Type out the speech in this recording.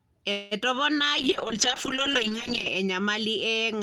etoponayie olchafu loloingange enyamali eyengare.